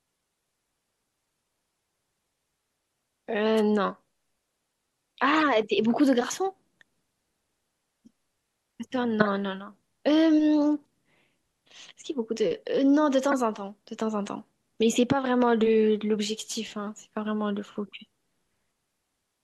Euh, non. Ah, des- beaucoup de garçons? Attends, non, non, non. Euh, est-ce qu'il y a beaucoup de... euh, non, de temps en temps. De temps en temps. Mais c'est pas vraiment le, l'objectif, hein. C'est pas vraiment le focus.